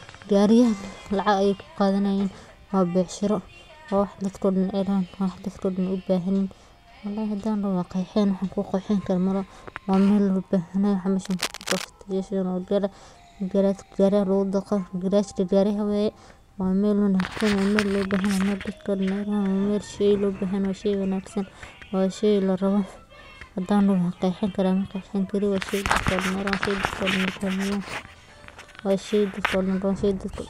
dhoobada, waana sababta ay xarumaha.